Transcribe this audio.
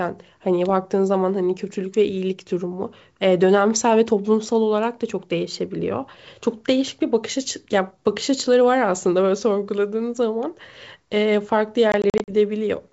Hani baktığın zaman hani kötülük ve iyilik durumu e, dönemsel ve toplumsal olarak da çok değişebiliyor. Çok değişik bir bakış açı, ya bakış açıları var aslında böyle sorguladığın zaman e, farklı yerlere gidebiliyor